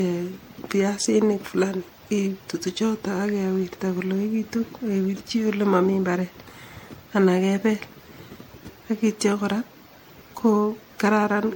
piasinik fulani, itutu choto ak kewirta koloegitu ak kewirchi ole momi mbaret anan kepel ak ityo kora ko kararan